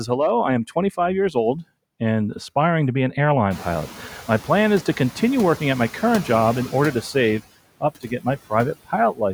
"Hello, I am 25 years old and aspiring to be an airline pilot. My plan is to continue working at my current job in order to save up to get my private pilot